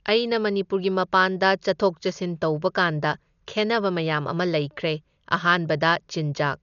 ꯑꯩꯅ ꯃꯅꯤꯄꯨꯔꯒꯤ ꯃꯄꯥꯟꯗ ꯆꯠꯊꯣꯛ ꯆꯠꯁꯤꯟ ꯇꯧꯕꯀꯥꯟꯗ ꯈꯦꯟꯅꯕ ꯃꯌꯥꯝ ꯑꯃ ꯂꯩꯈ꯭ꯔꯦ, ꯑꯍꯥꯟꯕꯗ ꯆꯤꯟꯖꯥꯛ꯫